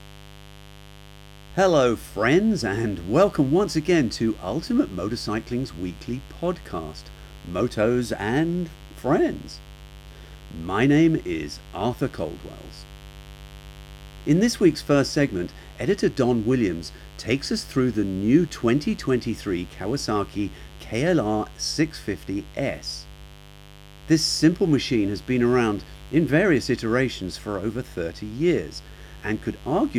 Hello, friends, and welcome once again to Ultimate Motorcycling's weekly podcast, Motos and Friends. My name is Arthur Coldwells. In this week's first segment, editor Don Williams takes us through the new 2023 Kawasaki KLR 650S. This simple machine has been around in various iterations for over 30 years and could arguably